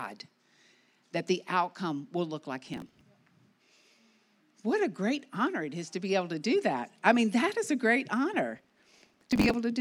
that the outcome will look like Him. What a great honor it is to be able to do that. I mean, that is a great honor to be able to